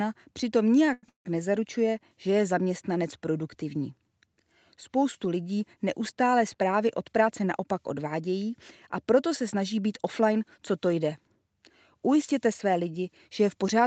přitom nijak nezaručuje, že je zaměstnanec produktivní. Spoustu lidí neustále zprávy od práce naopak odvádějí a proto se snaží být offline, co to jde. Ujistěte své lidi, že je v pořádku